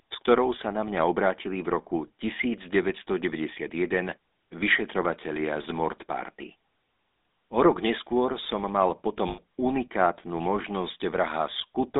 s ktorou sa na mňa obrátili v roku 1991 vyšetrovatelia z Mordparty. O rok neskôr som mal potom unikátnu možnosť vraha skutočne